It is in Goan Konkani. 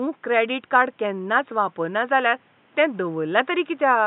तूं क्रॅडिट कार्ड केन्नाच वापरना जाल्यार तें दवरलां तरी कित्याक?